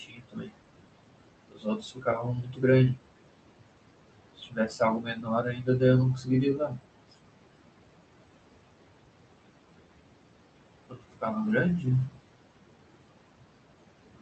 tinha também. Os outros ficavam muito grande. Se tivesse algo menor ainda, daí eu não conseguiria usar. Quando ficava grande,